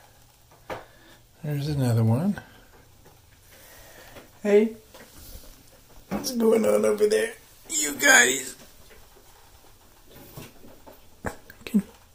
There's another one. Hey, what's going on over there? You guys.